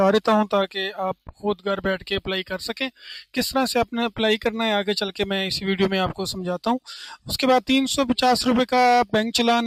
देता हूँ ताकि आप खुद घर बैठ के अप्लाई कर सकें किस तरह से आपने अप्लाई करना है आगे चल के मैं इसी वीडियो में आपको समझाता हूँ उसके बाद तीन सौ पचास रुपये का बैंक चलान